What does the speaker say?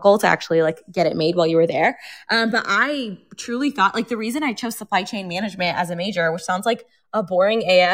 to actually like get it made while you were there. Um, but I truly thought like the reason I chose supply chain management as a major, which sounds like a boring AF